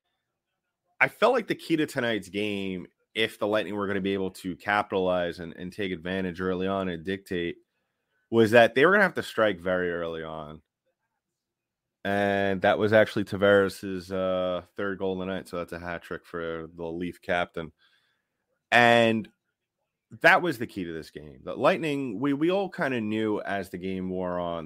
i felt like the key to tonight's game if the lightning were going to be able to capitalize and, and take advantage early on and dictate was that they were going to have to strike very early on and that was actually Tavares's uh, third goal tonight. So that's a hat trick for the Leaf captain. And that was the key to this game. The Lightning, we, we all kind of knew as the game wore on